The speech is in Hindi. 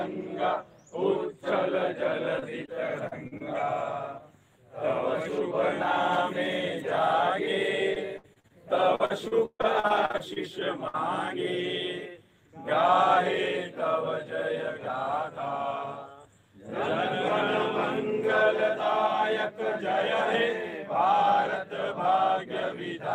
गंगा उच्छल जल तरंगा तव शुभ नाम शुभ आशीष मांगे गाहे तव जय गाथा जनगण मंगलदायक जय हे भारत भाग्य